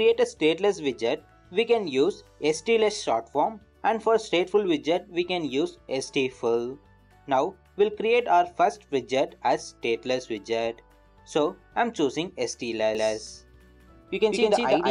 create a stateless widget, we can use stless short form and for stateful widget we can use stful. Now we'll create our first widget as stateless widget. So I'm choosing stless. You can see the